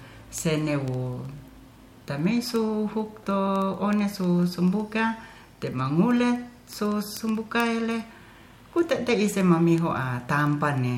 sene'u tameisu hukto o'ne su sumbuka te'mangulet so sumbukaile pute'teise mamiho'a tampan ne